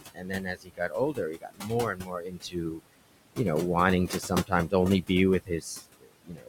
and then as he got older he got more and more into you know wanting to sometimes only be with his uh, you know